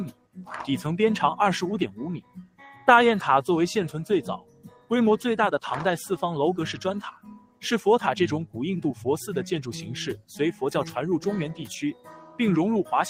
米，底层边长二十五点五米。大雁塔作为现存最早、规模最大的唐代四方楼阁式砖塔，是佛塔这种古印度佛寺的建筑形式随佛教传入中原地区，并融入华夏